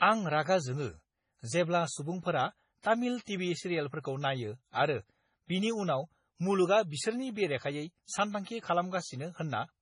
आं रागा जोङो जेब्ला सुबुंफोरा तामिल टीवी सिरियेलफोरखौ नायो आरो बिनि उनाव मुलुगआ बिसोरनि बेरेखायै सानथांखि खालामगासिनो होन्ना